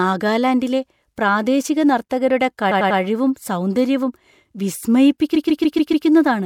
നാഗാലാൻഡിലെ പ്രാദേശിക നർത്തകരുടെ കഴിവും സൗന്ദര്യവും വിസ്മയിപ്പിക്കുന്നതാണ്.